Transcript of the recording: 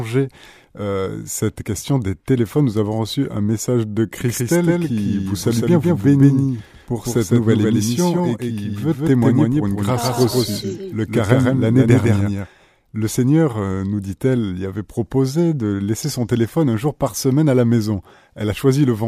euh, cette question des téléphones. Nous avons reçu un message de Christelle qui vous salue bien, vous bénit pour cette nouvelle émission et qui veut témoigner pour une grâce ah, reçue, le carême l'année dernière. Le Seigneur, euh, nous dit-elle, y avait proposé de laisser son téléphone un jour par semaine à la maison. Elle a choisi le